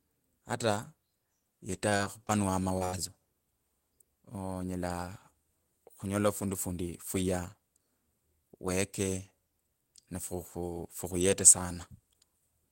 ata iyeta khupanua mawazo oooo onyela khunyola fundu fundi fuya wekee nifukhu fukhuyeta sana